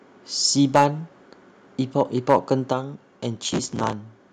Bi Ban Epok Epok Kentang and Cheese Naan